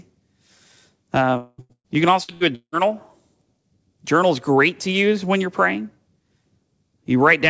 Um, you can also do a journal. Journal's great to use when you're praying. You write